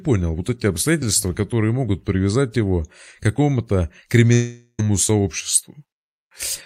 понял, вот эти обстоятельства, которые могут привязать его к какому-то криминогенному сообществу.